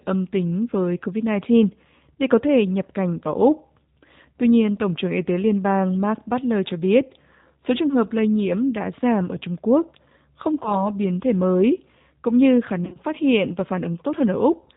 âm tính với COVID-19 để có thể nhập cảnh vào Úc. Tuy nhiên, Tổng trưởng Y tế Liên bang Mark Butler cho biết – số trường hợp lây nhiễm đã giảm ở Trung Quốc, không có biến thể mới, cũng như khả năng phát hiện và phản ứng tốt hơn ở Úc,